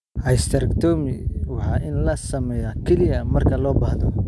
Hysterectomy waa in la sameeyaa kaliya marka loo baahdo.